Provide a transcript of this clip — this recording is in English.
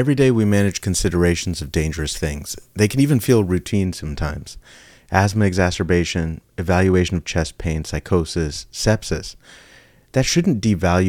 Every day we manage considerations of dangerous things. They can even feel routine sometimes asthma exacerbation, evaluation of chest pain, psychosis, sepsis. That shouldn't devalue